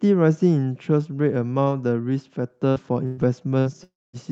rising interest rate among the risk factor for investment sales this